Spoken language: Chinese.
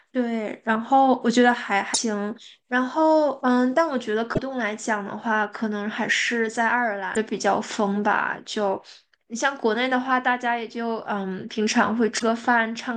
对，然后我觉得还还行，然后嗯，但我觉得动来讲的话，可能还是在爱尔兰的比较疯吧。就你像国内的话，大家也就嗯，平常会吃个饭、唱